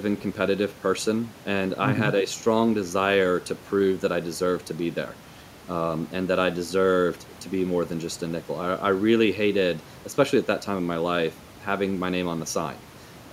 competitive person, and mm-hmm. I had a strong desire to prove that I deserved to be there. Um, and that I deserved to be more than just a nickel. I, really hated, especially at that time in my life, having my name on the sign